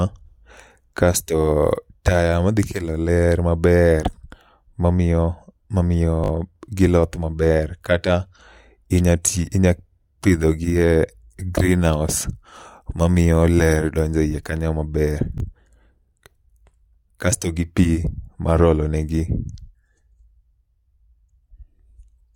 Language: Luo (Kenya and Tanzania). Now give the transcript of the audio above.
Kasto taya madhi kelo ler maber mamiyo mamiyo giloth maber. Kata inya ti, inya pidhogie greenhouse mamiyo ler donje iye kanyo maber. Kasto gi pi mar olonegi.